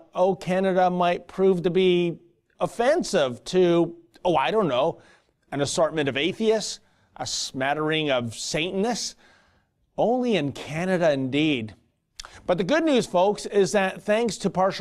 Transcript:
oh, Canada might prove to be offensive to, oh, I don't know, an assortment of atheists, a smattering of Satanists. Only in Canada, indeed. But the good news, folks, is that thanks to partial